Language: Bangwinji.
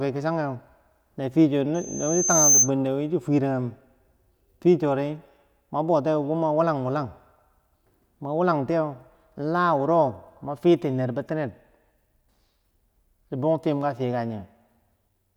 tiki kichan nyeu no tanti bwendowi, fora gum fiye chori, mwa bautiyeu mwa, wular wulang, mula wulangtiyeu la wuro mwa fiti ner bitenereu